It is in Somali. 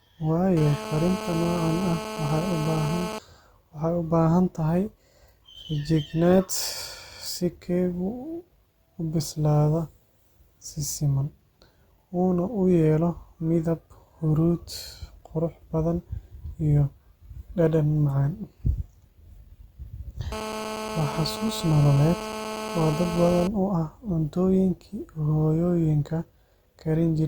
waayo karinta noocan ah waxay u baahan tahay feejignaan si keegu u bislaado si siman, uuna u yeelo midab huruud qurux badan iyo dhadhan macaan. Waa xusuus nololeed oo dad badan u ah cuntooyinkii hooyooyinka karinjireen